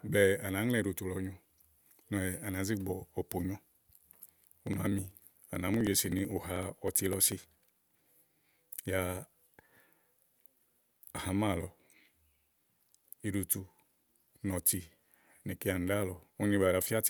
blɛ̀ɛ, à nàá ŋlɛ̀ɛ iɖutu lɔ nyo úni à nàá zi gbùgbɔ̀ òponyo ú nàámi à nàá mu jèsì ni ù ha ɔtilɔ si yáá hàá mà lɔ, íɖutu nì ɔti ìkeanì ɖálɔ̀ɔ úni à nà fíá